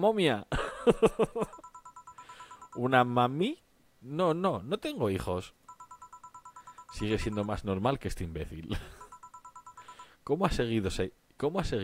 momia! ¿Una mami? No, no, no tengo hijos. Sigue siendo más normal que este imbécil. ¿Cómo ha seguido Sei? ¿Cómo ha seguido